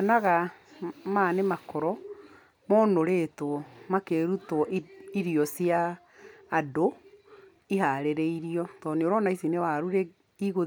Nyonaga, maya nĩ makoro maũnũrĩtwo, makĩrutwo irio cia andũ iharĩrĩirio. Tondũ nĩ ũrona ici nĩ waru